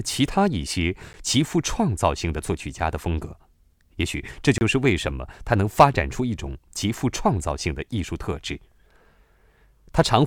其他一些极富创造性的作曲家的风格，也许这就是为什么他能发展出一种极富创造性的艺术特质。他常